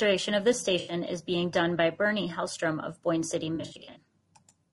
Restoration of the station is being done by Bernie Hellstrom of Boyne City, Michigan.